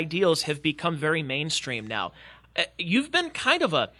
ideals have become very mainstream now. Uh, you've been kind of a